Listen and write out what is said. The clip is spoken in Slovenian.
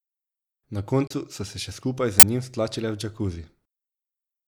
Na koncu so se še skupaj z njim stlačile v džakuzi.